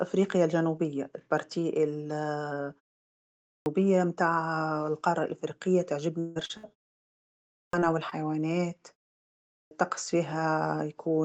إفريقيا الجنوبيه، الجزء الجنوبيه تاع الجنوبيه تاع القاره الإفريقيه تعجبني برشا، السافانا والحيوانات الطقس فيها يكون